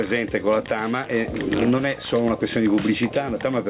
presente con la Tama e non è solo una questione di pubblicità, la Tama per me